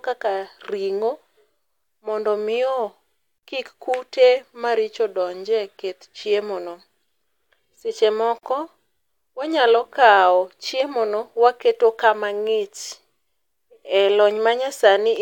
kaka ringo mondo mi o kik kute maricho donji e chiemo no. Seche moko wanyalo kawo chiemo no waketo kama ng'ich lony manya sani